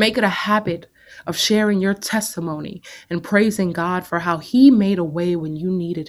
Make it a habit of sharing your testimony and praising God for how He made a way when you needed